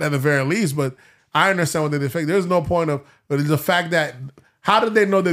at, the very least. But I understand what they saying. There's no point of but it's the fact that how did they know they'd